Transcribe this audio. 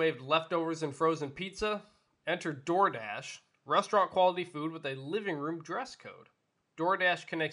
leftovers and frozen pizza? Enter DoorDash, restaurant quality food with a living room dress code. DoorDash connects